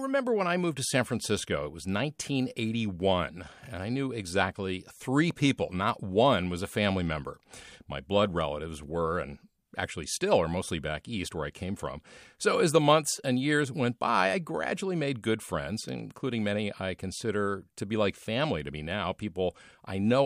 remember when I moved to San Francisco, it was 1981, and I knew exactly three people, not one was a family member. My blood relatives were and actually still are mostly back east where I came from. So as the months and years went by, I gradually made good friends, including many I consider to be like family to me now, people I know